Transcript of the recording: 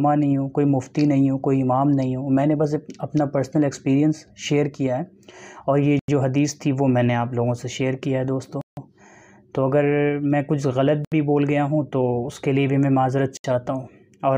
उलमा नहीं हूँ कोई मुफ्ती नहीं हूँ कोई इमाम नहीं हूँ मैंने बस अपना पर्सनल एक्सपीरियंस शेयर किया है और ये जो हदीस थी वो मैंने आप लोगों से शेयर किया है दोस्तों तो अगर मैं कुछ गलत भी बोल गया हूँ तो उसके लिए भी मैं माजरत चाहता हूँ और